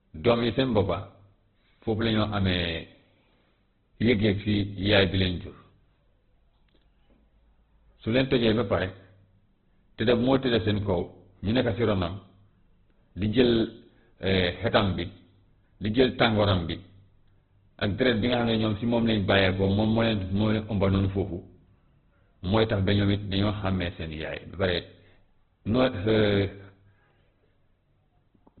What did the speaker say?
doom yi seen boppa foofu la ñoo amee yëg-yëg si yaay bi leen jur, su leen tojee ba pare, tëdda bi muy tëdda seen kaw ñu nekka si ronam di jël xetam bi, di jël tàngooram bi ak deret bi nga xam ne ñoom si moom la ñu bàyyeekoo moom moo leen moo leen ëmbal moom foofu, mooy tax ba ñoom it dañoo xàmmee seen yaay, ba pare mooy